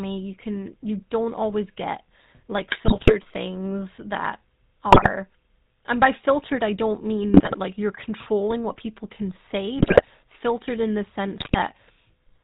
you can you don't always get like filtered things that are and by filtered i don't mean that like you're controlling what people can say but filtered in the sense that